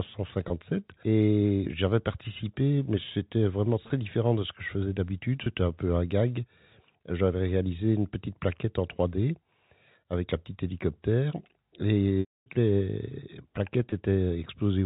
157 et j'avais participé, mais c'était vraiment très différent de ce que je faisais d'habitude. C'était un peu un gag. J'avais réalisé une petite plaquette en 3D avec un petit hélicoptère et toutes les plaquettes étaient explosées